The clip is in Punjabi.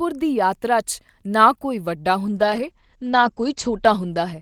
ਦੀ ਯਾਤਰਾ 'ਚ ਨਾ ਕੋਈ ਵੱਡਾ ਹੁੰਦਾ ਹੈ, ਨਾ ਕੋਈ ਛੋਟਾ ਹੁੰਦਾ ਹੈ।